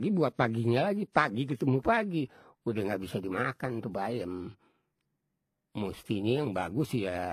buat paginya lagi, pagi ketemu pagi udah nggak bisa dimakan tuh bayem. Mustinye yang bagus ya